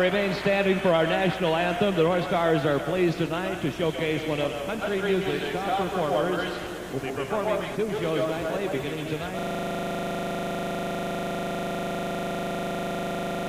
remain standing for our national anthem, the North Stars are pleased tonight to showcase one of country music's top performers. We'll be performing two shows nightly, beginning tonight